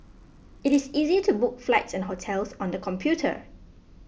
it is easy to book flights and hotels on the computer